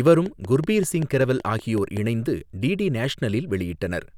இவரும் குா்பீா் சிங் கிரெவல் ஆகியோா் இணைந்து டிடி நேஷனலில் வெளியிட்டனா்.